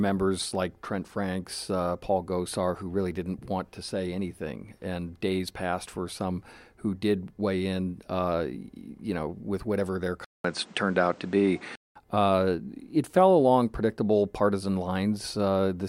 members like Trent Franks, uh, Paul Gosar, who really didn't want to say anything, and days passed for some who did weigh in, uh, you know, with whatever their comments turned out to be. Uh, it fell along predictable partisan lines. Uh, this